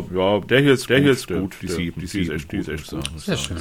ja, der hier ist gut, der, die 7. Die ist echt gut, muss ich sagen.